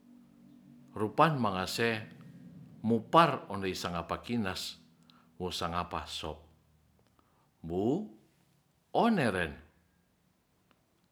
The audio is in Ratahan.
rupan mangase mu par ondei sangapa kinas wusangapa sop buu oneren